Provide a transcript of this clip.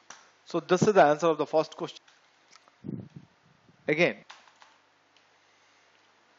so this is the answer of the first question again